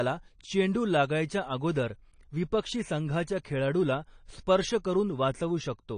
चेंडु लागायच्या अगोदर विपक्षी संघाच्या खेळाडूला स्पर्श करून वाचवू शकतो.